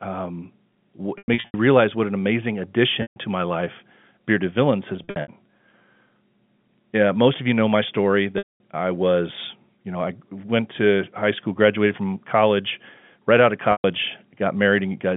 Um, it makes me realize what an amazing addition to my life Bearded Villains has been yeah, most of you know my story that I was, you know, I went to high school, graduated from college, right out of college, got married and, got,